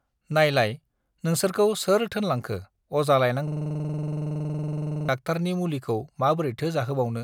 नायलाय नोंसोरखौ सोर थोनलांखो अजा लायनांगौ दाकटारनि मुलिखौ माबोरैथो जाहोबावनो